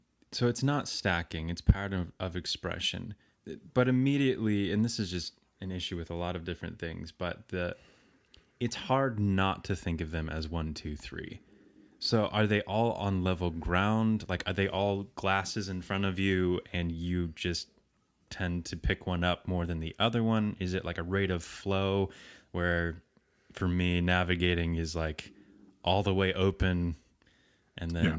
so, it's not stacking, it's pattern of, of expression but immediately, and this is just an issue with a lot of different things, but the it's hard not to think of them as one, two, three. So are they all on level ground? Like are they all glasses in front of you and you just tend to pick one up more than the other one? Is it like a rate of flow where for me navigating is like all the way open and then